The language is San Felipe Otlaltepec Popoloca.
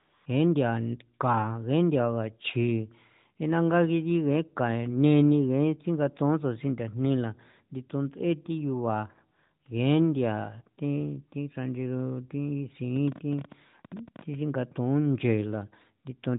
ngee nthia ka ngee nthia gachji ngee na ngaginyi geenka neni ngee nch'i ngat'on ndosingathoon sinthanijla thi thund'e thi yugua ngee nthia thi thi xra ncheru thi siin thi thi singathun ncheela thi